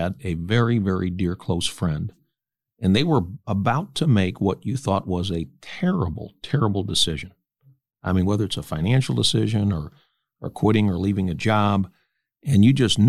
a very, very dear close friend and they were about to make what you thought was a terrible, terrible decision? I mean, whether it's a financial decision or, or quitting or leaving a job, and you just